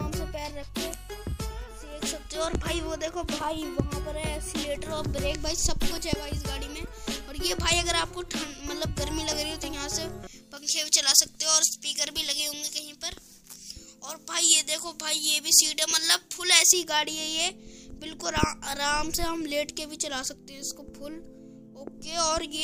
से पैर रख के देख सकते हो और भाई वो देखो भाई वहाँ पर है एक्सीटर और ब्रेक भाई सब कुछ है भाई इस गाड़ी ये भाई अगर आपको ठंड मतलब गर्मी लग रही हो तो यहाँ से पंखे भी चला सकते हो और स्पीकर भी लगे होंगे कहीं पर और भाई ये देखो भाई ये भी सीट है मतलब फुल ऐसी गाड़ी है ये बिल्कुल आराम से हम लेट के भी चला सकते हैं इसको फुल ओके और ये